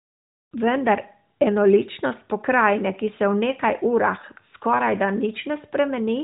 Vendar enoličnost pokrajine, ki se v nekaj urah skorajda nič ne spremeni,